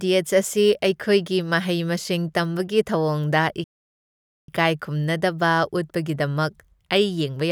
idiots ꯑꯁꯤ ꯑꯩꯈꯣꯏꯒꯤ ꯃꯍꯩ ꯃꯁꯤꯡ ꯇꯝꯕꯒꯤ ꯊꯧꯑꯣꯡꯗ ꯏꯀꯥꯏꯈꯨꯝꯅꯗꯕ ꯎꯠꯄꯒꯤꯗꯃꯛ ꯑꯩ ꯌꯦꯡꯕ